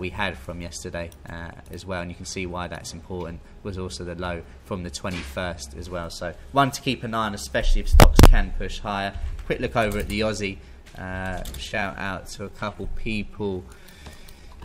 we had from yesterday uh, as well. And you can see why that's important was also the low from the 21st as well. So one to keep an eye on, especially if stocks can push higher. Quick look over at the Aussie. Uh, shout out to a couple people